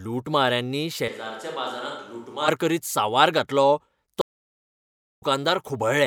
लुटमाऱ्यांनी शेजरच्या बाजारांत लूटमार करीत सांवार घातलो दुकानदार खुबळ्ळे.